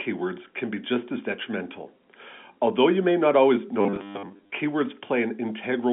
keywords can be just as detrimental. Although you may not always notice them, keywords play an integral